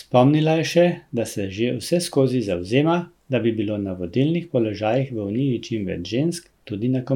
Spomnila je še, da se že vseskozi zavzema, da bi bilo na vodilnih položajih v uniji čim več žensk, tudi na